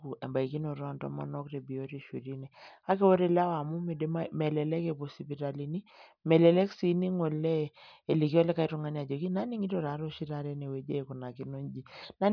embakinoto oo ntomonok te biotisho teine ,kake ore lewa amu melelek epuo sipitalini, melelek sii olee eliki likae tungani ajoki naning'itpo taa dei oshi taata ineweji eikunakino